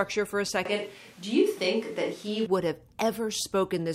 structure for a second, do you think that he would have ever spoken this